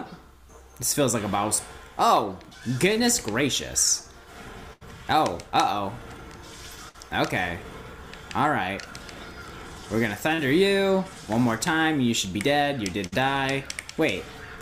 This feels like a boss. Oh, goodness gracious. Oh, uh-oh. Okay. Alright. We're gonna thunder you. One more time, you should be dead, you didn't die. Wait,